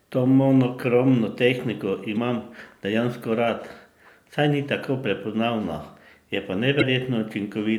To monokromno tehniko imam dejansko rad, saj ni tako prepoznavna, je pa neverjetno učinkovita!